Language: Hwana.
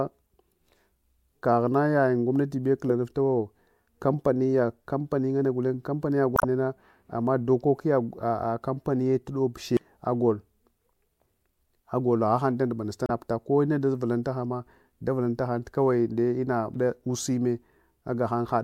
kaghna yayeng gomnati bew kknaftaute kompaniya, kampani ngana gulenge kampaniya nena amma dokokiya bisu ka kampaniye ta ɗobihe agol. Agol aghahang da ndaɓaanasta na patta. Ko ine da vallanuta hang ma da vallanura hang kawai ina mɓada usime agahang